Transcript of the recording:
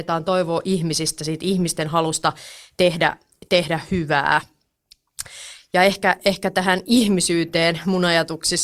toivoa ihmisistä, siitä ihmisten halusta tehdä, tehdä hyvää – ja ehkä, ehkä tähän ihmisyyteen mun ajatuksissa